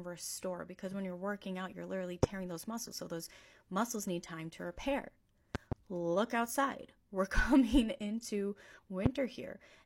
restore because when you're working out, you're literally tearing those muscles. So those muscles need time to repair. Look outside. We're coming into winter here.